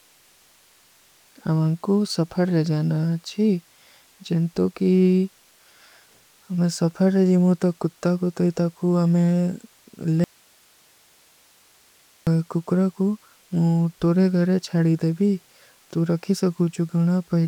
ଆମାନ କୋ ସଫର ରହା ଜାନା ଚୀ, ଜନତୋଂ କୀ ହମେଂ ସଫର ରହୀ ମୋତା କୁଟ୍ଟା କୋ ତୋଈ ତାକୋ ଆମେଂ ଲେ କୁକରା କୋ ମୁଝେ ତୋରେ ଘରେ ଛାଡୀ ଦେଵୀ, ତୋ ରଖୀ ସକୂଚୂ।